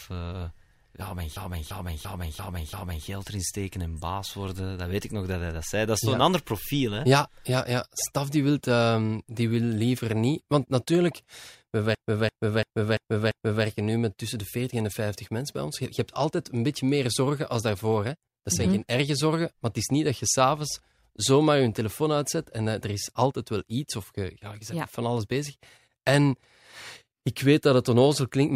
Eh, ja, mijn geld erin steken en baas worden. Dat weet ik nog dat hij dat zei. Dat is zo'n ander profiel, hè? Ja, ja, ja. Staf die, wilt, ehm, die wil liever niet. Want natuurlijk, we werken nu met tussen de 40 en de 50 mensen bij ons. Je, hebt altijd een beetje meer zorgen als daarvoor, hè? Dat zijn mhm. geen erge zorgen, maar het is niet dat je s'avonds zomaar je telefoon uitzet en eh, er is altijd wel iets of je, ja, je bent van alles bezig. En ik weet dat het onnozel klinkt,